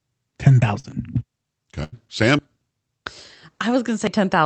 10,000. Okay. Sam? I was going to say 10,000.